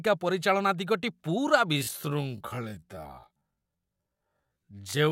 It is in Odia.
ପରିଚାଳନା ଦିଗଟି ପୂରା ବିଶୃଙ୍ଖଳିତ।